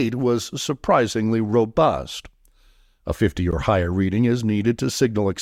was surprisingly robust. A 50 or higher reading is needed to signal